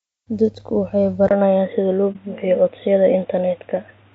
Dadku waxay baranayaan sida loo buuxiyo codsiyada internetka.